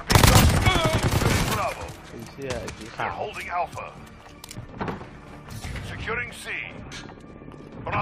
being targeted. Securing Bravo. ไอ้เชี่ยไอ้สี They're ขาว holding Alpha. Securing C.